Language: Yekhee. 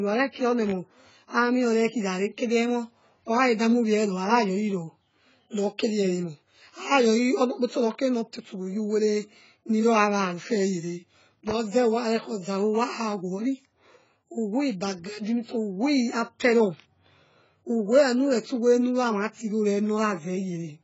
oniemo amiore khuna ekeremov okhakhedu mugboaro are your ror kerie omi arayori anokposo rokere nofusugu giwere nirora warofe yere roze ukhareko ozawo ukhara wori uwi ba ground ritsi efero uwera nure resuwere nura ratiso re norazeye re